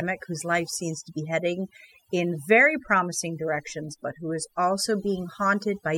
whose life seems to be heading in very promising directions, but who is also being haunted by